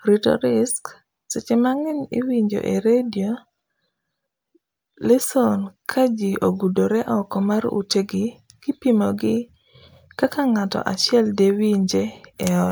rito risks, seche mangeny iwinjo e radio lesson ka ji ogudore oko mar ute gi kipimo gi kak ngao achiel de winje e